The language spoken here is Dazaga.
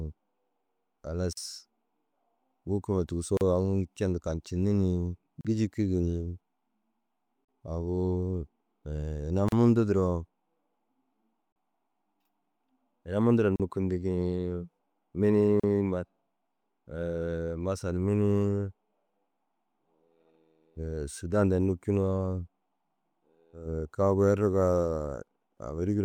Halas Wôkima tugusoo aŋ cendu kancinni ni gîjikigi ni. Agu ina mundu duro, ina mundu raa nûkundigi ni binii masal minii sûdan daa nûkunoo kaagu erigaa Amerik